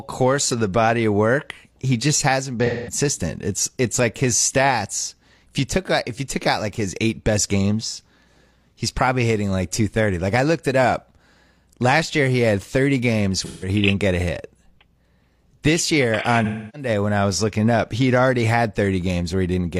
course of the body of work, he just hasn't been consistent. It's it's like his stats. If you took out, if you took out like his eight best games, he's probably hitting like two thirty. Like I looked it up. Last year he had thirty games he didn't get a hit. This year on when I was looking up, he'd already had 30 games where he didn't get